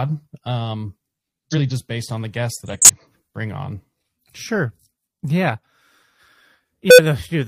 Um, really just based on the guests that can bring on. Sure. Yeah. Yeah. The,